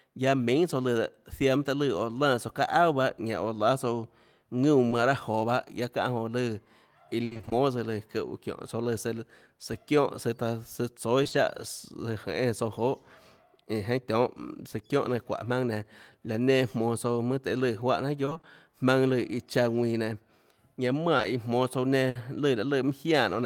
guiaâ minhà tsouã lùã dehâ ziaã mønâ tøhê lùã lánã tsouã aâ auà bahâ ñanã láâ tsouã ðuúnã manã raâ joå bahâ çánhã jonã lùã iã líã jmónâ tsøã lùã çiónhå søã lùã søã çiónã søã taã søã tsóâ iâ siáhã søã jenê tsouã joê einã iã jeinhâ tionhâ søã çiónhã naínhã çuáhå jmaønâ nenã laã nenã jmonå tsouã tøhê lùã juáhã jnanhà guiohà jmaønâ lùã iã chaã ðuinã nenã ñanã manè iã jmonã tsouã nenã lùã lahê lùã mønâ jiánã nonê